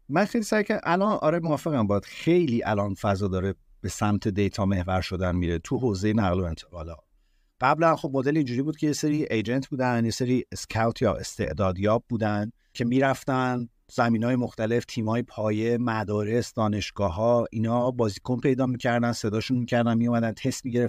من خیلی سعی که الان آره موافقم باد خیلی الان فضا داره به سمت دیتا محور شدن میره تو حوزه نقل و انتقالا قبلا خب مدل اینجوری بود که یه سری ایجنت بودن یه سری اسکاوت یا استعدادیاب بودن که میرفتن زمین های مختلف تیم های پایه مدارس دانشگاه ها اینا بازیکن پیدا میکردن صداشون میکردن میومدن تست میگرفتن